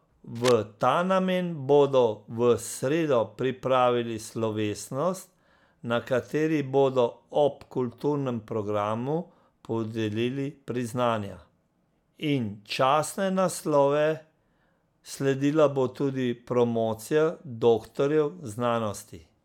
V ta namen bodo v sredo pripravili slovesnost, na kateri bodo ob kulturnem programu podelili priznanja in častne naslove, sledila bo tudi promocija doktorjev znanosti.